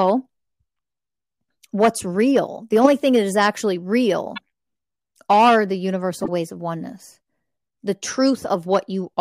what's real? The only thing that is actually real are the universal ways of oneness the truth of what you